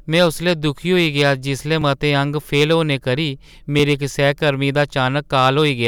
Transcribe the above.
में उसलै दुखी होई गेआ जिसलै मते अंग फेल होने करी मेरे इक सैह्‌कर्मी दा अचानक काल होई